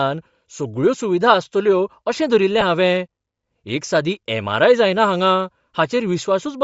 सगळ्यो सुविधा आसतल्यो अशें धरिल्लें हावें. एक सादी एम.आर.आय. जायना हांगां हाचेर विस्वासूच